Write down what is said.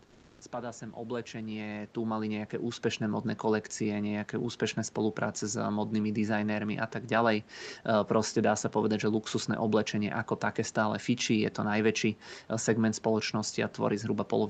spadá sem oblečenie, tu mali nejaké úspešné modné kolekcie, nejaké úspešné spolupráce s modnými dizajnérmi a tak ďalej. E, proste dá sa povedať, že luxusné oblečenie ako také stále fičí, je to najväčší e, segment spoločnosti a tvorí zhruba